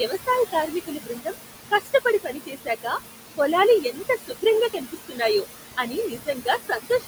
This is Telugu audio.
వ్యవసాయ కార్మికుల బృందం కష్టపడి పనిచేశాక పొలాలు ఎంత శుభ్రంగా కనిపిస్తున్నాయో అని నిజంగా సంతోషంగా